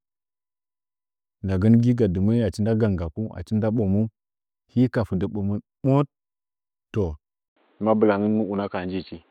ndagən nɨ ga dɨməəi achi nda gan ngakum achi nda ɓoməngu hɨka hɨdə mɓoməngu mbohət to mabilangən mɨ una kaha nji